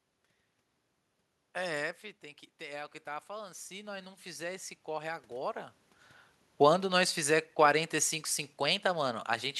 É, fi, tem que, te- é o que eu tava falando. Se nós não fizer esse corre agora, quando nós fizer 45, 50, mano, a gente